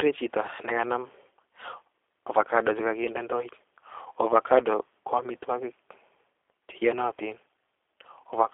chito nekanam ovacado chekakinde ndoit. Ovacadoko amitwokik cheiyonotin, ovacado